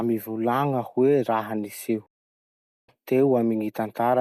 mivolagna hoe raha-niseho teo amy gny tantaran'i